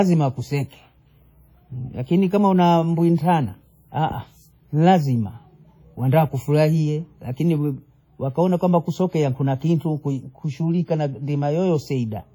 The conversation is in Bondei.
lazima akuseke, lakini kama una mbuntana lazima wendo akufurahie, lakini wakaona kwamba kusoke hakuna kintu kushuhulika na ndima yoyoseiba,